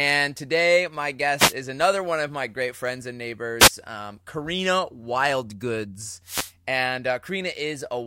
And today, my guest is another one of my great friends and neighbors, um, Karina Wildgoods. And uh, Karina is a